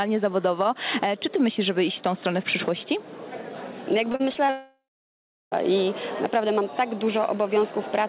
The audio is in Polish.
zawodowo. E, czy ty myślisz, żeby iść w tą stronę w przyszłości? jakbym myślała, i naprawdę mam tak dużo obowiązków pracy,